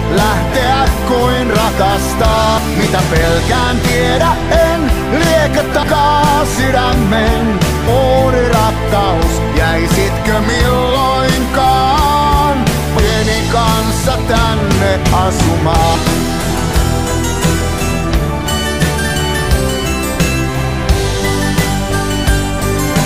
lähteä kuin rakastaa. Mitä pelkään tiedä en. asumaan.